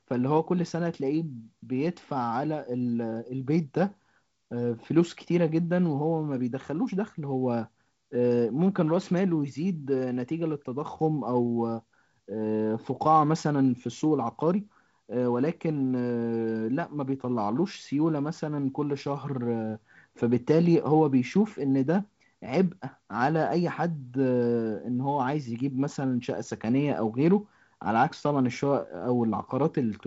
فاللي هو كل سنة تلاقيه بيدفع على ال- البيت ده آه، فلوس كتيرة جدا وهو ما بيدخلوش دخل هو آه، ممكن راس ماله يزيد آه، نتيجة للتضخم او آه، فقاعة مثلا في السوق العقاري آه، ولكن آه، لا ما بيطلعلوش سيولة مثلا كل شهر آه، فبالتالي هو بيشوف ان ده عبء على اي حد آه، ان هو عايز يجيب مثلا شقة سكنية او غيره على عكس طبعا الشقق او العقارات